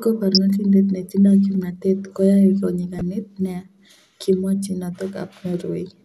ko barnotindet netindo kimnatet - koyae konyiganit nea," kimwa chi noto ab Norway.